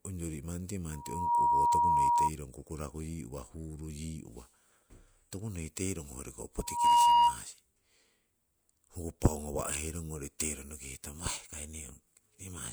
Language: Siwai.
manti manti ong o'ko tokunoi teiron ong kukuraku yii uwa huuru yii toku noi teirong hoyoriko kirisimasi ho paau ngowa'herongori teiro nokihetong weeh kai ne ong kirisimasi